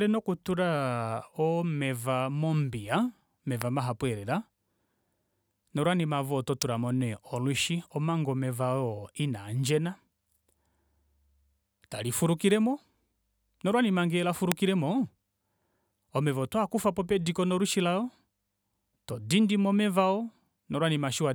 noku tula omeva mombiya, omeva mahapu eelela nolwanima ove otolumo nee olwishi omanga omeva oo inaa ndjena. Talifulukilemo nolwanima ngee lafulukilemo omeva otwaa kufapo pediko nolwishi lao, todindimo omeva oo, nolwanima eshi